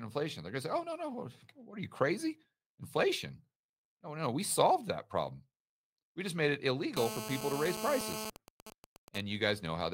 inflation. They're going to say, oh, no, no, what are you, crazy? Inflation. No, no, we solved that problem. We just made it illegal for people to raise prices. And you guys know how